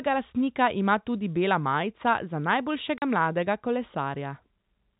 lastnika ima tudi bela majica za najboljšega mladega kolesarja.